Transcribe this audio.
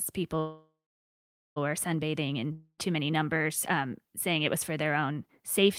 people were sunbathing in too many numbers, um, saying it was for their own safety.